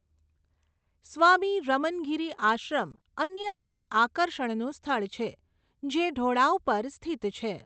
સ્વામી રમનગિરી આશ્રમ અન્ય આકર્ષણનું સ્થળ છે, જે ઢોળાવ પર સ્થિત છે.